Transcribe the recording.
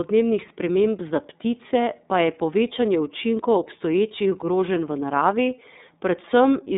podnebnih sprememb za ptice pa je povečanje učinkov obstoječih groženj v naravi, predvsem